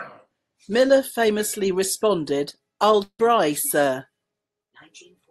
Miller famously responded, "I'll try, Sir".